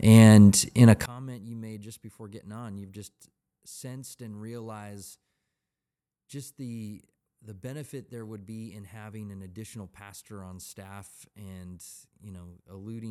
and in a comment you made just before getting on, you've just sensed and realized just the the benefit there would be in having an additional pastor on staff and you know alluding